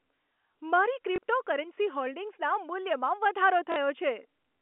મારી ક્રિપ્ટોકરન્સી હોલ્ડિંગ્સના મૂલ્યમાં વધારો થયો છે.